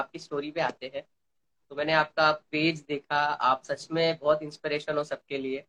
आपकी स्टोरी पे आते हैं तो मैंने आपका पेज देखा आप सच में बहुत इंस्पिरेशन हो सबके लिए